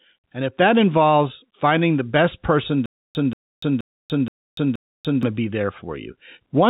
And if that involves finding the best person to be there for you. Once